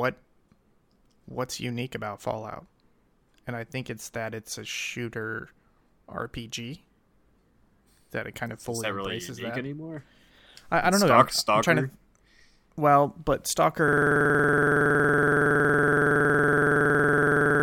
what what's unique about Fallout. And I think it's that it's a shooter RPG. That it kind of fully Is that really embraces that. anymore. I, I don't Stalk, know. I'm, Stalker. I'm to, well, but Stalker I